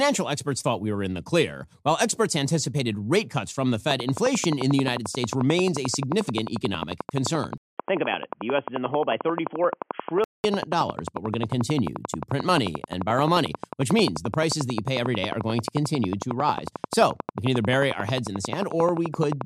financial experts thought we were in the clear. While experts anticipated rate cuts from the Fed, inflation in the United States remains a significant economic concern. Think about it. The U.S. is in the hole by $34 trillion, but we're going to continue to print money and borrow money, which means the prices that you pay every day are going to continue to rise. So we can either bury our heads in the sand or we could,